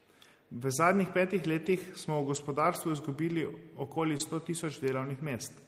V zadnjih petih letih smo v gospodarstvu izgubili okoli sto tisoč delovnih mest.